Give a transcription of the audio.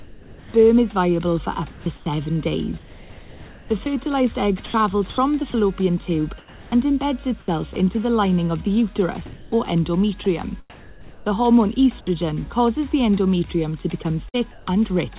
Sperm is viable for up to 7 days. The fertilised egg travels from the fallopian tube and embeds itself into the lining of the uterus, or endometrium. The hormone estrogen causes the endometrium to become thick and rich